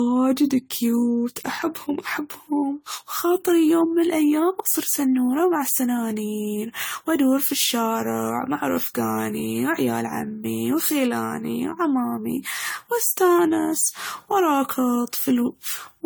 وااااجد كيوت أحبهم أحبهم. خاطري يوم من الأيام أصير سنورة مع السنانير وأدور في الشارع. مع رفقاني وعيال عمي وخيلاني وعمامي وأستانس وأراكض في